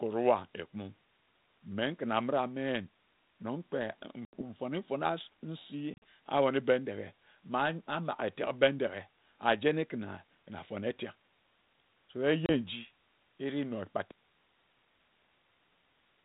koruwa ekumim mme kina ambid ameyin nnong kpe mfone mfona nsi abone Bendeghe man amake eteke Bendeghe ajene kina na afone etek, wae ejenji ere na okpatime Bendeghe